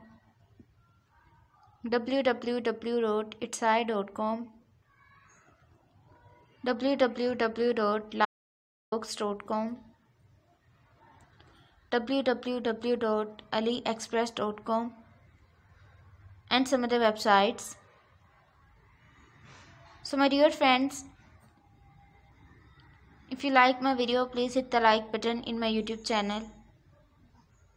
www.etsy.com, www.lightinthebox.com, www.aliexpress.com and some other websites. So my dear friends, if you like my video, please hit the like button in my YouTube channel.